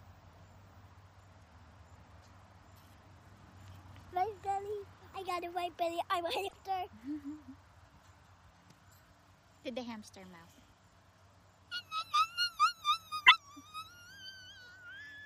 Right, belly, I got a white belly, I'm a hamster. Did the hamster mouth.